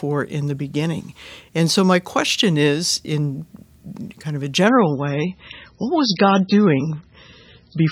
in the beginning. And so my question is, in kind of a general way, what was God doing